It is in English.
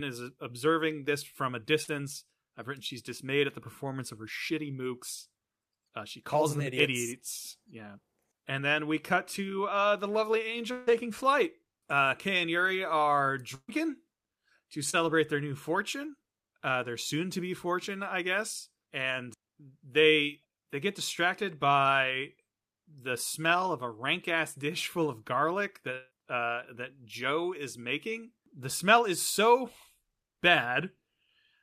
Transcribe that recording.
is observing this from a distance. I've written she's dismayed at the performance of her shitty mooks. Uh, she calls, calls them idiots. idiots. Yeah. And then we cut to uh, the lovely angel taking flight. Uh, Kei and Yuri are drinking to celebrate their new fortune, uh, their soon to be fortune, I guess. And they they get distracted by the smell of a rank ass dish full of garlic that uh, that Joe is making. The smell is so bad